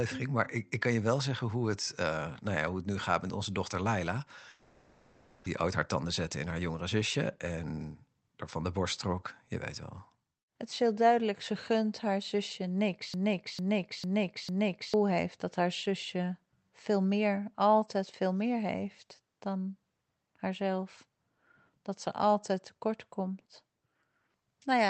aflevering. Maar ik, ik kan je wel zeggen hoe het, eh, nou ja, hoe het nu gaat met onze dochter Laila. Die ooit haar tanden zette in haar jongere zusje en er van de borst trok. Je weet wel. Het is heel duidelijk, ze gunt haar zusje niks. gevoel heeft dat haar zusje veel meer, altijd veel meer heeft dan haarzelf. Dat ze altijd tekort komt nou ja,